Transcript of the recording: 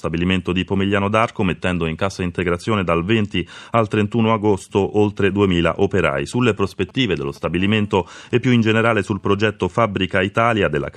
stabilimento di Pomigliano d'Arco, mettendo in cassa integrazione dal 20 al 31 agosto oltre 2000 operai. Sulle prospettive dello stabilimento e più in generale sul progetto Fabbrica Italia della